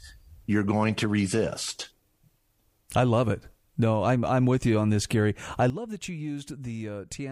you're going to resist. I love it. No, I'm I'm with you on this, Gary. I love that you used the uh, Tiananmen